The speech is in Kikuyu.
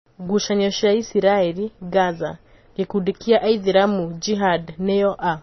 Ngucanio cia Israeli, Gaza:Gikundi kia aithiramu Jihad nio a?